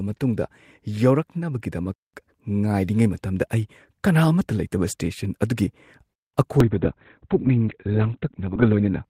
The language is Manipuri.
ꯃꯇꯨꯡꯗ ꯌꯧꯔꯛꯅꯕꯒꯤꯗꯃꯛ ꯉꯥꯏꯔꯤꯉꯩ ꯃꯇꯝꯗ ꯑꯩ ꯀꯅꯥ ꯑꯃꯠꯇ ꯂꯩꯇꯕ ꯁ꯭ꯇꯦꯁꯟ ꯑꯗꯨꯒꯤ ꯑꯀꯣꯏꯕꯗ ꯄꯨꯛꯅꯤꯡ ꯂꯥꯡꯇꯛꯅꯕꯒ ꯂꯣꯏꯅꯅ